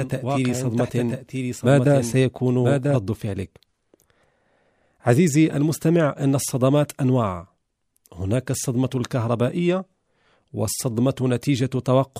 واقع تحت تأثير صدمة ماذا سيكون رد فعلك؟ عزيزي المستمع أن الصدمات أنواع هناك الصدمة الكهربائية والصدمة نتيجة توقف